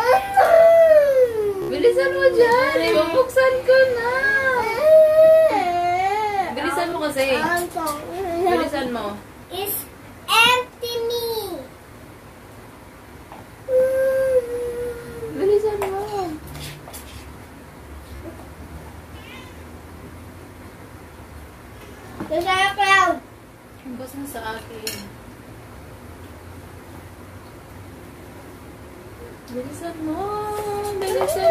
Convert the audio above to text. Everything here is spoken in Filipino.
Bilisan mo dyan! Ibubuksan ko na! mo, Zay? Bilisan mo. Is empty me. Mm. Bilisan mo. Doon sa cloud. Hanggang sa akin. Bilisan mo. Bilisan